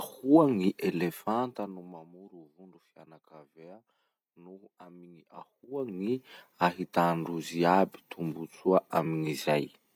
Nahoa gny elefanata no mamoro vondro fianakavia noho amin'ny ahoa gny ahitandrozy aby tombotsoa amizay.